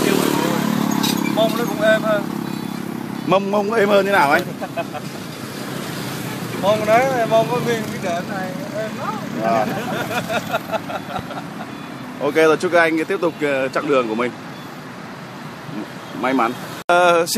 mông nó cũng êm hơn. Mông mông êm hơn như nào anh? mông đấy, mông có viên cái đệm này êm lắm. À. ok rồi chúc các anh tiếp tục chặng đường của mình may mắn ờ, xin